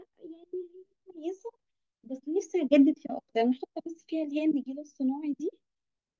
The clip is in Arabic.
هي كويسه بس نفسي اجدد فيها اكتر انا حاطه بس فيها اللي هي النجيله الصناعي دي